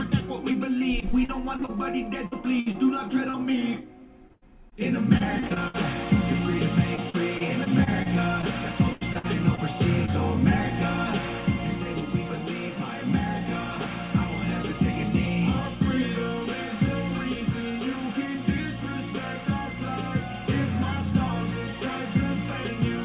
protect what we believe. We don't want nobody dead, so please do not tread on me. In America, you're free to make free. In America, soldiers dying overseas. So